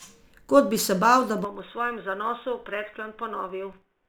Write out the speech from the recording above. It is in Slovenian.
Kot bi se bal, da bom v svojem zanosu predklon ponovil.